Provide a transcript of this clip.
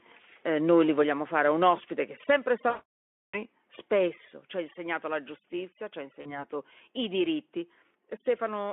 eh, noi li vogliamo fare a un ospite che è sempre stato spesso ci ha insegnato la giustizia, ci ha insegnato i diritti. Stefano